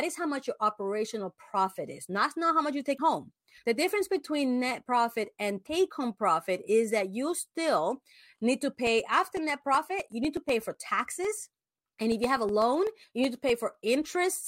is how much your operational profit is Not not how much you're taking home the difference between net profit and take home profit is that you still need to pay after net profit you need to pay for taxes and if you have a loan, you need to pay for interest